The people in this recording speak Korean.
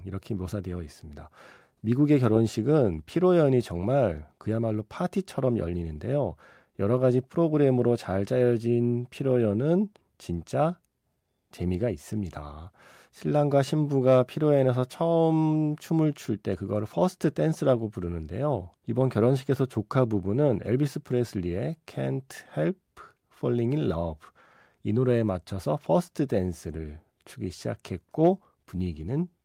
이렇게 묘사되어 있습니다. 미국의 결혼식은 피로연이 정말 그야말로 파티처럼 열리는데요. 여러 가지 프로그램으로 잘 짜여진 피로연은 진짜 재미가 있습니다. 신랑과 신부가 피로연에서 처음 춤을 출 때 그걸 퍼스트 댄스라고 부르는데요. 이번 결혼식에서 조카 부부는 엘비스 프레슬리의 Can't Help Falling in Love 이 노래에 맞춰서 퍼스트 댄스를 추기 시작했고 분위기는